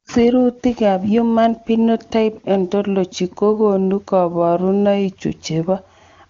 Sirutikab Human Phenotype Ontology kokonu koborunoikchu chebo